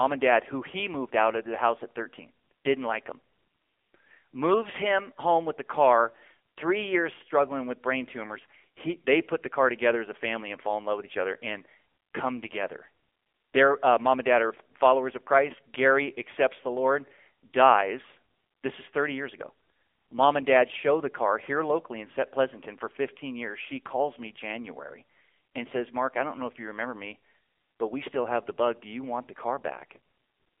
mom and dad, who he moved out of the house at 13. Didn't like him. Moves him home with the car, three years struggling with brain tumors. He, they put the car together as a family and fall in love with each other and come together. Their uh, mom and dad are followers of Christ. Gary accepts the Lord, dies. This is 30 years ago. Mom and dad show the car here locally in Set Pleasanton for 15 years. She calls me January and says, Mark, I don't know if you remember me, but we still have the bug. Do you want the car back?